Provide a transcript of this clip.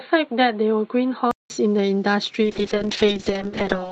fact that they were greenhorns in the industry didn't faze them at